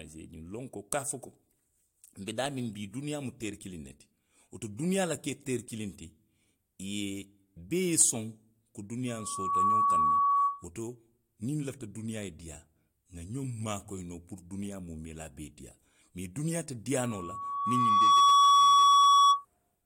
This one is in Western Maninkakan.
si ňiŋ loŋ ko, ka a fo ko. nbe daamiŋ bii duniyaa mu teeri kiliŋ ne ti. Woto duniyaa la kee teeri kiliŋ ti, i ye, bee ye soŋ ko duniyaa soota ňoŋ kaŋ ne. Woto niŋ nlafita duniyaa ye diiyaa. nŋa ňoŋ maakoyi noo puru duniyaa muumeelaa bee ye diiyaa. Mee duniyaa te diiyaa noo la niŋ ňiŋ doolu be dahaariŋ, ňiŋ doolu be bataariŋ,